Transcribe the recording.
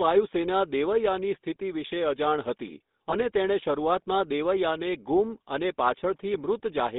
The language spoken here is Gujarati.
વાયુસેના દેવૈઆની સ્થિતિ વિશે અજાણ હતી તેણે શરૂઆતમાં દેવૈઆને ગુમ અને પાછળથી મૃત જાહેર